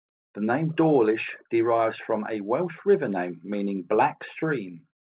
The name "Dawlish" derives from a Welsh river name meaning "black stream".